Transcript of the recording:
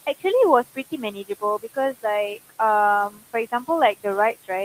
actually it was pretty manageable because like um for example the rides right